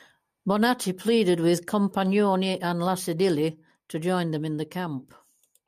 Bonatti pleaded with Compagnoni and Lacedilli to join them in the camp.